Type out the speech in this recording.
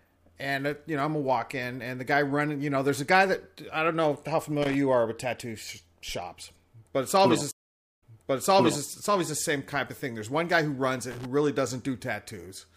And, uh, you know, I'm a walk in, and the guy running, you know, there's a guy that I don't know how familiar you are with tattoo sh- shops, but it's always, it's always the same type of thing. There's one guy who runs it who really doesn't do tattoos,